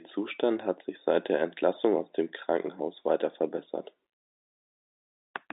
Zustand hat sich seit der Entlassung aus dem Krankenhaus weiter verbessert.